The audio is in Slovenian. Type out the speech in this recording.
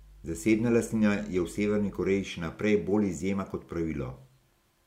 Zasebna lastnina je v Severni Koreji še naprej bolj izjema kot pravilo.